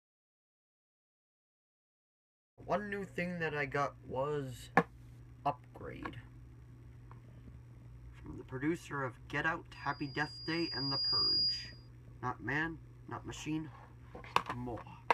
One new thing that I got was upgrade from the producer of Get Out, Happy Death Day, and The Purge. Not man, not machine, more.